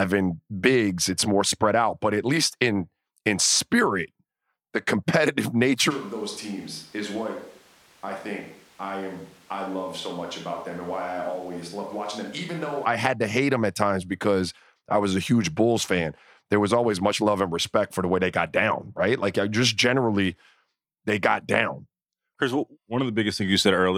11 bigs. It's more spread out, but at least in, in spirit, the competitive nature of those teams is what I think I am I love so much about them and why I always loved watching them, even though I had to hate them at times because I was a huge Bulls fan. There was always much love and respect for the way they got down, right? Like I just generally, they got down. Chris, one of the biggest things you said early